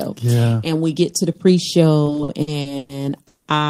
Yeah. And we get to the pre show, and I